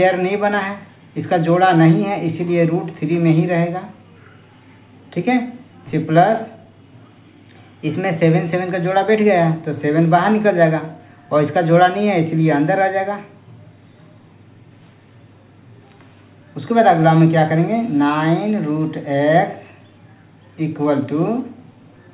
pair नहीं बना है इसका जोड़ा नहीं है इसीलिए रूट थ्री में ही रहेगा ठीक है फिर प्लस इसमें सेवन सेवन का जोड़ा बैठ गया तो सेवन बाहर निकल जाएगा और इसका जोड़ा नहीं है इसलिए अंदर आ जाएगा उसके बाद अगला में क्या करेंगे nine root x equal to